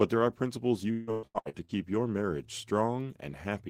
but there are principles you can apply to keep your marriage strong and happy.